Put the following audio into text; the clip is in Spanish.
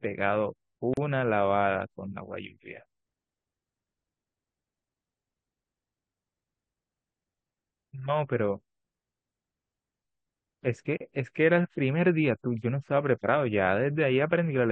pegado una lavada con agua lluvia. No, pero es que, es que era el primer día, tú, yo no estaba preparado, ya desde ahí aprendí la